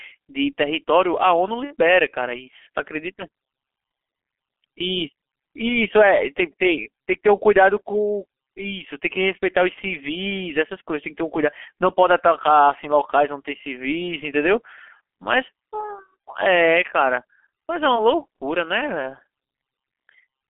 de território, a ONU libera, cara, isso. Tu acredita? E e isso é, tem, tem, tem que ter um cuidado com... Isso, tem que respeitar os civis, essas coisas, tem que ter um cuidado. Não pode atacar, assim, locais onde tem civis, entendeu? Mas, é, cara, mas é uma loucura, né? velho?